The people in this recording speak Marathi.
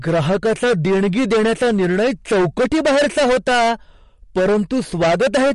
ग्राहकाचा देणगी देण्याचा निर्णय चौकटीबाहेरचा होता, परंतु स्वागत आहे